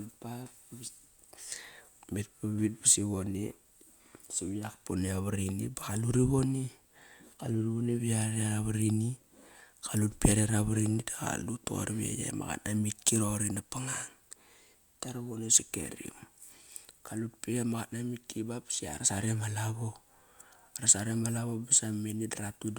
bap. Ut met pavit ba sivone savat yak pone a var ini ba qari vone. Qaluri vone var yak a varini. Kalut par yare ara var ini da qalut toqor vayekt ama qat namitki, roqori napangang kiarovone sake rim. Kalut par yet ama qata a mitki ba basi ar sare ama lavo. Ar sare ma, lavo bas mamene da ratudan